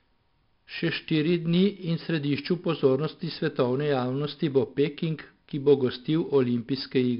Še štiri dni in v središču pozornost svetovne javnosti bo Peking, ki bo gostil olimpijske